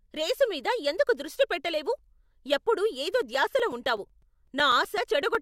Race మీద ఎందుకు దృష్టి పెట్టలేవు? ఎప్పుడూ ఏదో ధ్యాసలో ఉంటావు. నా ఆశ చెడగోట్టావు.